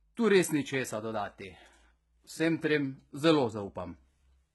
Tu res ni česa dodati, vsem trem zelo zaupam.